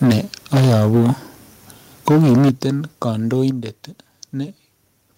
ne ayobu kokimiten kandoindet nebo